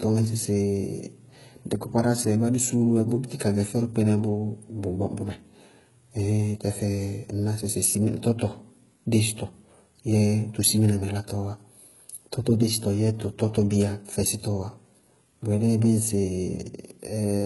tɔŋñŋɛ sɩsɩ dɩ kpápkárásɛ bá di suúru bá búti ka gɛ fɛdʋ kpínɛ bʋ, bʋ gbɔɔ bʋmɛ. ɛɛin tɛfɛ, ŋñná sɩsɩ sɩme- tɔtɔ desitɔ yɛ tʋ siminamɛ látɔɔwá, tɔtɔ desitɔ yɛ tʋ tɔtɔbíya fɛsítɔɔwá. Bʋyelé bíɩ ŋsɩ